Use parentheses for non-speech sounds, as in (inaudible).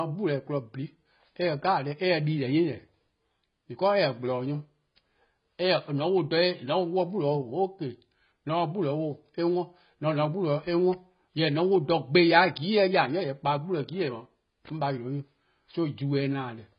'de 'gbu eh kpon-a :bhoehn' eh :se deh 'jeh eh :se dii-deh: 'nyi-deh: because eh-' gble-dih: nyor. (hesitation) :mor :on 'wluh 'de 'gbu 'o 'ok: :mor :on se 'de 'gbu wluh 'o eh wor :mor :on :ne 'de 'gbu-: eh worn. Jorwor: :mor :on 'wluh :dha, gbe-a ya 'de :jini eh ya-dih on 'i :yee' eh kpa 'de 'gbu jini' de, :yee' eh 'da 'on :baa' yi-' 'de. so jibe :se :na-dih deh